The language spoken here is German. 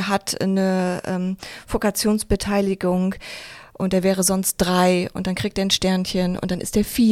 hat eine ähm, Fokationsbeteiligung und der wäre sonst drei und dann kriegt er ein Sternchen und dann ist er vier.